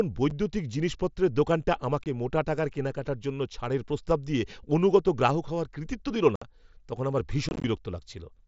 বৈদ্যুতিক জিনিসপত্রের দোকানটা আমাকে মোটা টাকার কেনাকাটার জন্য ছাড়ের প্রস্তাব দিয়ে অনুগত গ্রাহক হওয়ার কৃতিত্ব দিল তখন আমার ভীষণ বিরক্ত লাগছিল।